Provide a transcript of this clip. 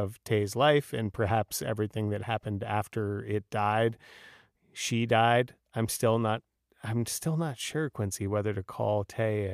of Tay's life and perhaps everything that happened after it died. She died. I'm still not I'm still not sure, Quincy, whether to call Tay